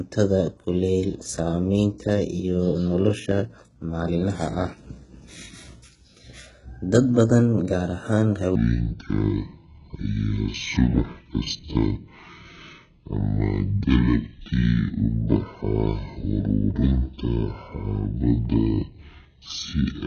cuntada, kuleyl samaynta iyo nolosha maalinlaha ah. Dad badan, gaar ahaan haweenka, ayaa subax kasta ama galabtii u baxa aruurinta xaabada si